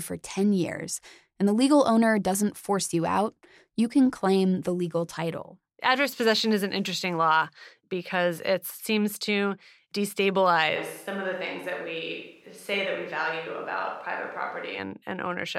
for 10 years and the legal owner doesn't force you out, you can claim the legal title. Adverse possession is an interesting law because it seems to destabilize some of the things that we say that we value about private property and, and ownership